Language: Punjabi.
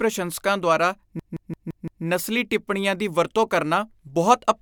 ਪ੍ਰਸ਼ੰਸਕਾਂ ਦੁਆਰਾ ਨਸਲੀ ਟਿੱਪਣੀਆਂ ਦੀ ਵਰਤੋਂ ਕਰਨਾ ਬਹੁਤ